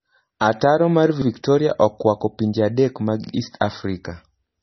Ataro mar Victoria okwako pinje adek mag East Africa.